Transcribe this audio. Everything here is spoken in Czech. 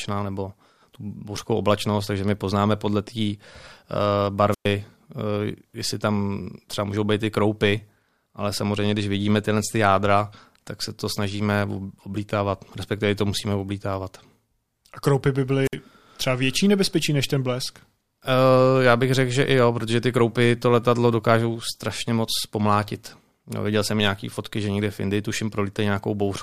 mračná nebo tu bouřkovou oblačnost, takže my poznáme podle té uh, barvy, uh, jestli tam třeba můžou být ty kroupy, ale samozřejmě, když vidíme tyhle ty jádra, tak se to snažíme oblítávat, respektive to musíme oblítávat. A kroupy by byly třeba větší nebezpečí než ten blesk? Uh, já bych řekl, že i jo, protože ty kroupy to letadlo dokážou strašně moc pomlátit. No, viděl jsem nějaké fotky, že někde v Indii tuším prolíte nějakou